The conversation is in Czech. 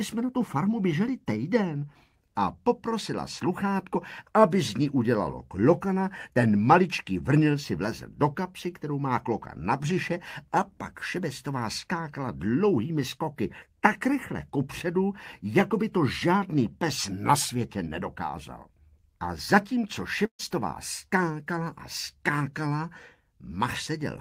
bysme na tu farmu běželi týden a poprosila sluchátko, aby z ní udělalo klokana, ten maličký vrnil si vlezl do kapsy, kterou má kloka na břiše a pak šebestová skákala dlouhými skoky tak rychle kupředu, jako by to žádný pes na světě nedokázal. A zatímco šebestová skákala a skákala, Mach seděl